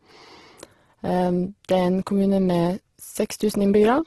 Det er en kommune med seks tusen innbyggere.